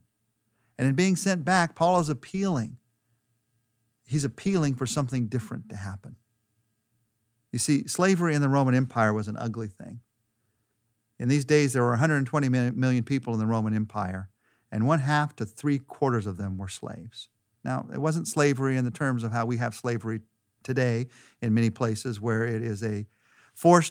And in being sent back, Paul is appealing he's appealing for something different to happen. You see, slavery in the Roman Empire was an ugly thing. In these days, there were 120 million people in the Roman Empire, and one half to three quarters of them were slaves. Now, it wasn't slavery in the terms of how we have slavery today in many places, where it is a forced